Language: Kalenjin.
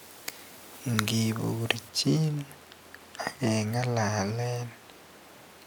ingiburjin agengalallen